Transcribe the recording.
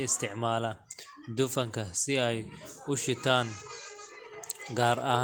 isticmaala dufanka si ay u shitaan, gaar ahaan